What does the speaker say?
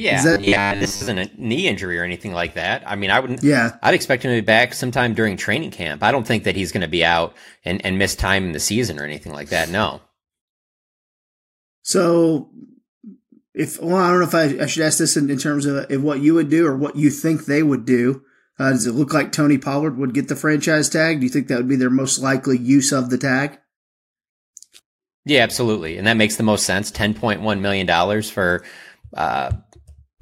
Yeah, is that, yeah. This isn't a knee injury or anything like that. I mean, I wouldn't. Yeah, I'd expect him to be back sometime during training camp. I don't think that he's going to be out and and miss time in the season or anything like that. No. So, if well, I don't know if I, I should ask this in, in, terms of if what you would do or what you think they would do. Uh, does it look like Tony Pollard would get the franchise tag? Do you think that would be their most likely use of the tag? Yeah, absolutely, and that makes the most sense. Ten point one million dollars for uh,